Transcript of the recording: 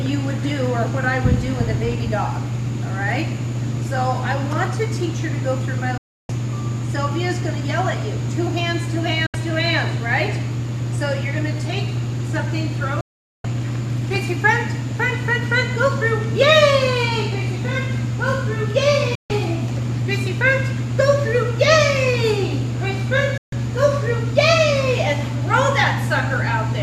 you would do or what I would do with a baby dog, all right? So I want to teach her to go through my Sylvia's gonna yell at you, two hands, two hands, two hands, right? So you're gonna take something, throw it Pixie front, front, front, front, go through, yay! Pixie front, go through, yay! Pixie front,